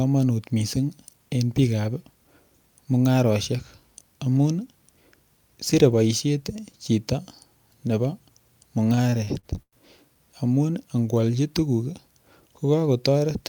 komonuut mising en biik ab mungaroshek amun sire boishet chito nebo mungareet amuun nwolchi tuguuk iih kogagotoret